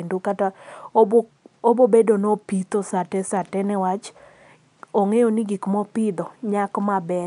kata obobedo ni opitho sate sate newach ong'eyo ni gik mopidho nyak maber.